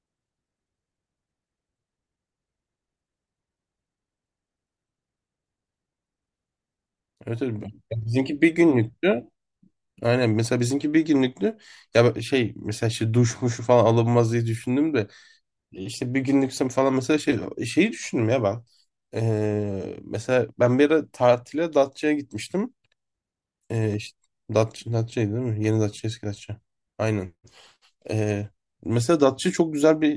Evet, evet. Bizimki bir günlüktü. Aynen mesela bizimki bir günlüktü. Ya ben- şey mesela işte duş muşu falan alınmaz diye düşündüm de İşte bir günlüksem falan mesela şey şeyi düşündüm ya ben. Ee, mesela ben bir ara tatile Datça'ya gitmiştim. Ee, işte Datça, Datça'ydı değil mi? Yeni Datça, eski Datça. Aynen. Ee, mesela Datça çok güzel bir